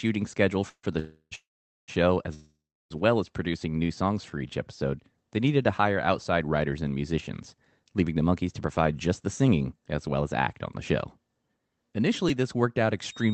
shooting schedule for the show as well as producing new songs for each episode, they needed to hire outside writers and musicians, leaving the Monkees to provide just the singing as well as act on the show. Initially, this worked out extremely well. The band's first two